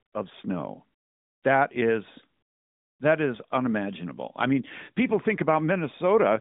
of snow. That is that is unimaginable. I mean, people think about Minnesota